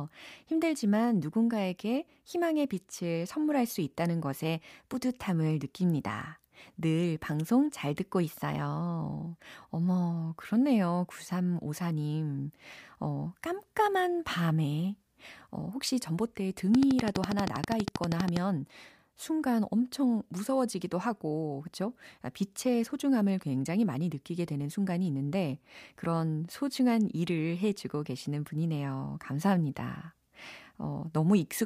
힘들지만 누군가에게 희망의 빛을 선물할 수 있다는 것에 뿌듯함을 느낍니다. 늘 방송 잘 듣고 있어요. 어머, 그렇네요. 9354님. 어, 깜깜한 밤에, 어, 혹시 전봇대에 등이라도 하나 나가 있거나 하면 순간 엄청 무서워지기도 하고, 그쵸? 그러니까 빛의 소중함을 굉장히 많이 느끼게 되는 순간이 있는데, 그런 소중한 일을 해주고 계시는 분이네요. 감사합니다. 어, 너무